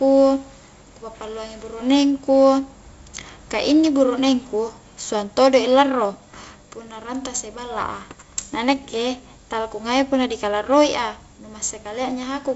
ku ku pappalluang i buruknengku ka inni buruknengku suang todoi larro, punna rantasa i balla a na nakke tala ku ngai punna di kalaroi a, nu masse kale nyahaku